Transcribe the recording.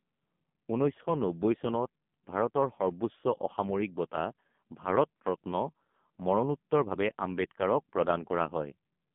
১৯৯০ চনত ভাৰতৰ সৰ্বোচ্চ অসামৰিক বঁটা ভাৰত ৰত্ন মৰণোত্তৰভাৱে আম্বেদকাৰক প্ৰদান কৰা হয়।